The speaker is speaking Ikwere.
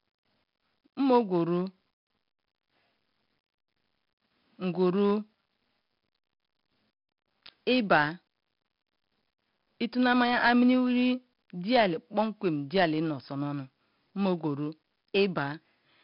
mmoguru nguru ibaa ichula mahan mini wiri dieli nu sununu nmoguru ibaa